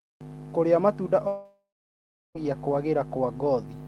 Kũria matunda gũteithagia kwagĩra kwa ngothi.